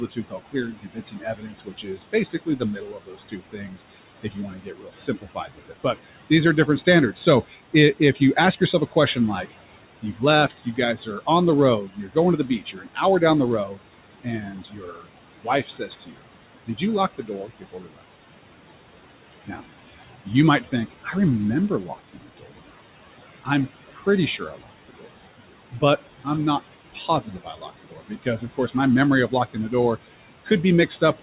the two called clear and convincing evidence, which is basically the middle of those two things if you want to get real simplified with it. But these are different standards. So if you ask yourself a question like, You've left, you guys are on the road, you're going to the beach, you're an hour down the road, and your wife says to you, Did you lock the door before we left? Now, you might think, I remember locking the door. I'm pretty sure I locked the door, but I'm not positive I locked the door because, of course, my memory of locking the door could be mixed up with